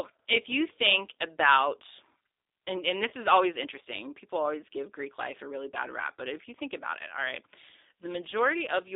if you think about, and and this is always interesting. People always give Greek life a really bad rap, but if you think about it, all right, the majority of